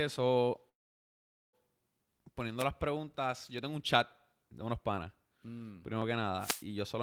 empiezo poniendo las preguntas. Yo tengo un chat de unos panas, mm. primero que nada. Y yo se los